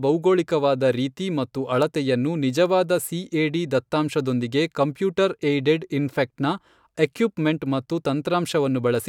ಭೌಗೋಳಿಕವಾದ ರೀತಿ ಮತ್ತು ಅಳತೆಯನ್ನು ನಿಜವಾದ ಸಿಎಡಿ ದತ್ತಾಂಶದೊಂದಿಗೆ ಕಂಪ್ಯೂಟರ್ ಎಯ್ಡೆಡ್ ಇನ್ಫೆಕ್ಟ್ನ ಎಕ್ಯುಪ್ ಮೆಂಟ್ ಮತ್ತು ತಂತ್ರಾಂಶವನ್ನು ಬಳಸಿ